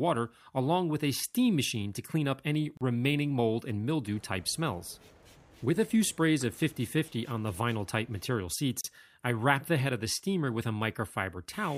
water, along with a steam machine to clean up any remaining mold and mildew type smells. With a few sprays of 50 50 on the vinyl type material seats, I wrap the head of the steamer with a microfiber towel